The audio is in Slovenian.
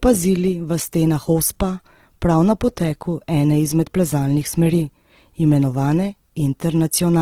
opazili v stenah Ospa prav na poteku ene izmed plezalnih smeri, imenovane Internacionala.